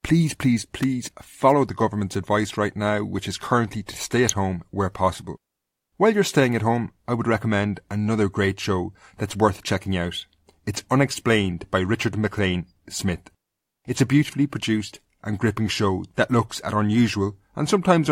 Please, please, please follow the government's advice right now, which is currently to stay at home where possible. While you're staying at home, I would recommend another great show that's worth checking out. It's Unexplained by Richard MacLean Smith. It's a beautifully produced and gripping show that looks at unusual and sometimes